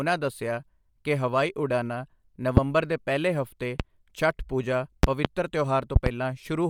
ਉਹਨਾ ਦਸਿਆ ਕਿ ਹਵਾਈ ਉਡਾਨਾ ਨਵੰਬਰ ਦੇ ਪਹਿਲੇ ਹਫਤੇ ਛਟ ਪੂਜਾ ਪਵਿੱਤਰ ਤਿਉਹਾਰ ਤੋਂ ਪਹਿਲਾਂ ਸ਼ੁਰੂ